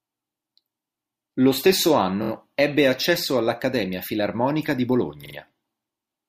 Lo stesso anno ebbe accesso all'Accademia Filarmonica di Bologna.